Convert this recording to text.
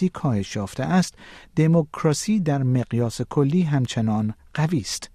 کاهش یافته است دموکراسی در مقیاس کلی همچنان قوی است